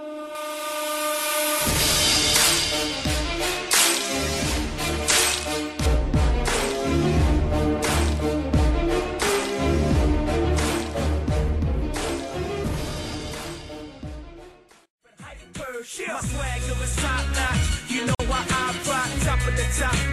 top,